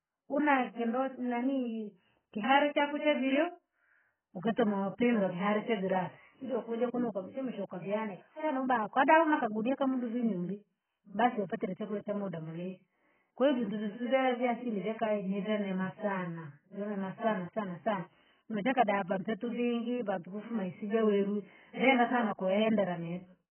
una kindoo nanii, kihara chako chako chaviryo, ukete nopimira kihara chaviresi, jokuja kuno ukivichemsha ukavianika ushana uba ukadauna akagunia kamudu vinyumbii. Basi upatire chakurya cha muda mulihi, koo ivintu visu vya- vyaasili vyakai nivyameme sana, vyamema sana sana sana, nichaka davampetu vingi vantu vofuma isijawerwu, venda sana kuhendera metu.